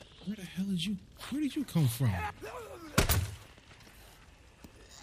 come from?